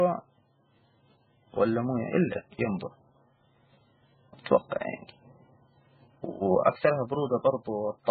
ولا مو يعني لا ينبع، أتوقع يعني. وأكثرها برودة برضه الطائف.